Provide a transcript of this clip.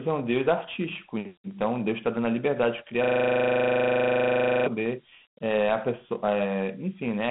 é um Deus artístico, então Deus está dando a liberdade de criação, poder é, a pessoa, é, enfim, né,